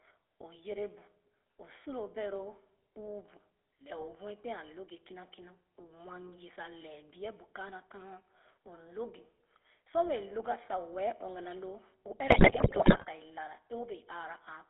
o yere bu o su mo beloo uuh bu lɛh o buefin a log ye kina kina onwang ye sa lɛɛh bie bu ka’ana kaana o log ye so wɛɛ log ga sa wɛɛ ɔɔgana loo o ɛrɛ naghɛ dorna ka elala e obee aara aa